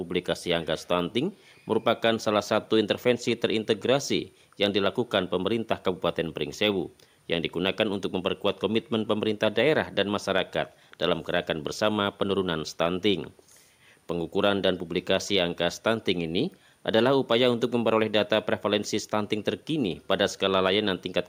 publikasi angka stunting merupakan salah satu intervensi terintegrasi yang dilakukan pemerintah Kabupaten Pringsewu yang digunakan untuk memperkuat komitmen pemerintah daerah dan masyarakat dalam gerakan bersama penurunan stunting. Pengukuran dan publikasi angka stunting ini adalah upaya untuk memperoleh data prevalensi stunting terkini pada skala layanan tingkat